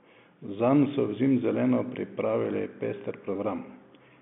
Zanj so v Zimzelenu pripravili pester program.